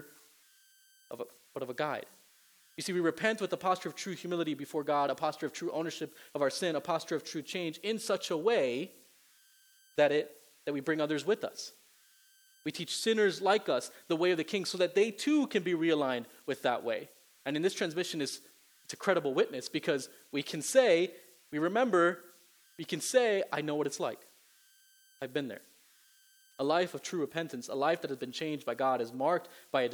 of a, but of a guide. You see, we repent with a posture of true humility before God, a posture of true ownership of our sin, a posture of true change in such a way that, it, that we bring others with us. We teach sinners like us the way of the king so that they too can be realigned with that way. And in this transmission is it's a credible witness because we can say, we remember we can say, I know what it's like. I've been there. A life of true repentance, a life that has been changed by God, is marked by a